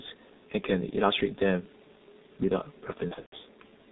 and can illustrate them without references